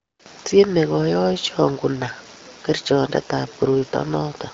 tyemei kanyoikcho kunai kerchondetab koroito noto